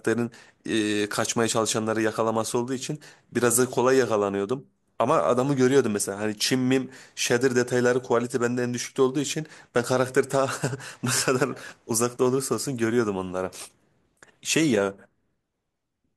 karakterin e, kaçmaya çalışanları yakalaması olduğu için biraz da kolay yakalanıyordum. Ama adamı görüyordum mesela. Hani çim mim shader detayları quality bende en düşükte olduğu için ben karakteri ta ne kadar uzakta olursa olsun görüyordum onlara. Şey ya